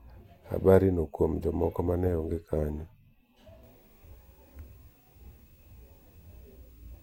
habari no kuom jomoko mane onge kanyo.